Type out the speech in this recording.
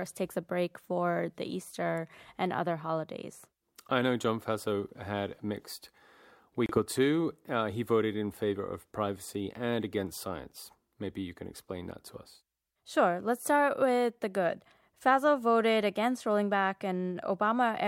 takes a break for the Easter and other holidays. I know John Faso had mixed week or two. Uh, he voted in favor of privacy and against science. Maybe you can explain that to us. Sure. Let's start with the good. Faso voted against rolling back an Obama